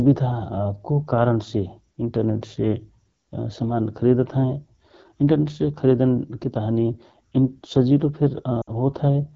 सुविधाको कारणा से इन्टरनेटसे समान खरिदत हए । इन्टरनेटसे खरिदन के तहनि सजिलो फिर होत हए